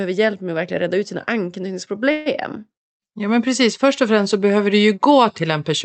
behöver hjälp med att verkligen reda ut sina anknytningsproblem? Ja, men precis. Först och främst så behöver du ju gå till en